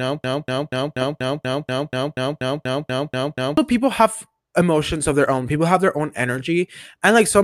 people have emotions of their own people have their own energy and like some